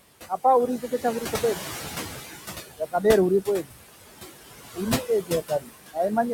hapa uriya ila chakurya tukuu ikii, yakadiira uriya kweri, uri eje karne, nayamanyire